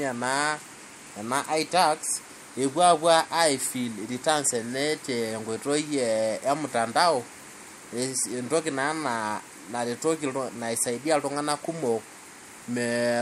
naa ena aitaks epuo aapo aifil ritans enye te nkoitoi emutandao, ntoki naa naretoki ltungana, naisaidiya ltungana kumok meitasho